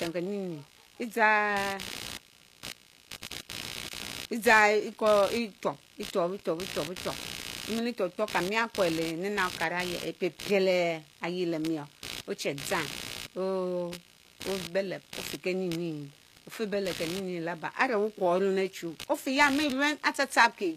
kerini Epang ehh khhi edgang etnop etiop etuop, etnop efuop, imiletuop tuop kemir ekue léé mens Okars eyeah Epielpier eyine lé Muorr ofschedgone belek Ofire kenini yea Laba are bequous anonyừng ăné chy ofveya are ma Kizabl at sap+Sap